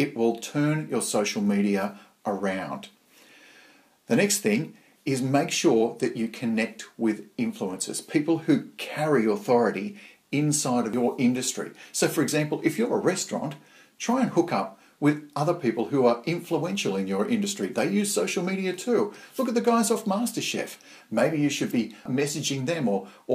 it will turn your social media around. The next thing is make sure that you connect with influencers, people who carry authority inside of your industry. So, for example, if you're a restaurant, try and hook up with other people who are influential in your industry. They use social media too. Look at the guys off MasterChef. Maybe you should be messaging them or,